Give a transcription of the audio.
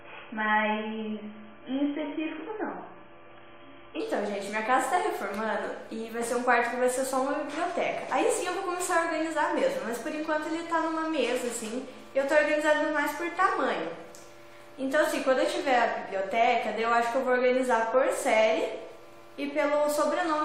Mas em específico não. Então, gente, minha casa está reformando e vai ser um quarto que vai ser só uma biblioteca. Aí sim eu vou começar a organizar mesmo, mas por enquanto ele está numa mesa, assim, e eu estou organizando mais por tamanho. Então, assim, quando eu tiver a biblioteca, daí eu acho que eu vou organizar por série e pelo sobrenome